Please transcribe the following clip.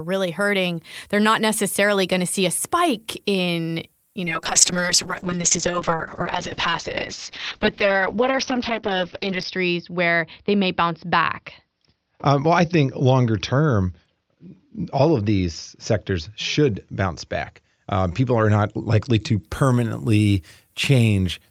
really hurting, they're not necessarily going to see a spike in you know customers right when this is over or as it passes but there are, what are some type of industries where they may bounce back um, well i think longer term all of these sectors should bounce back. Um, people are not likely to permanently change